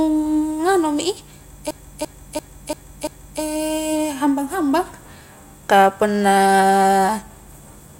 nainung anumi i hambang-hambang, ka punna